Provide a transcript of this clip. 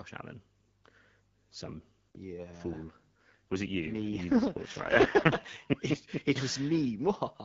Josh Allen. Some yeah fool. Was it you? Me, you sports writer. it, it, was me.